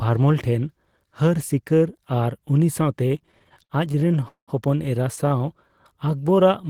ᱵᱷᱟᱨᱢᱚᱞ ᱴᱷᱮᱱ ᱦᱟᱹᱨ ᱥᱤᱠᱟᱹᱨ ᱟᱨ ᱩᱱᱤ ᱥᱟᱣᱛᱮ ᱟᱡᱨᱮᱱ ᱦᱚᱯᱚᱱ ᱮᱨᱟ ᱥᱟᱣ ᱟᱠᱵᱚᱨ ᱟᱜ